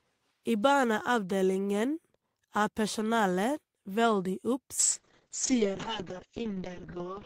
I barneavdelingen er personalet veldig obs, sier Haga Indergaard.